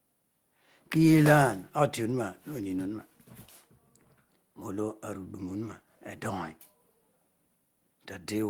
killan odeowur na onii ohuroa nolo oghuduno onuna adooin tade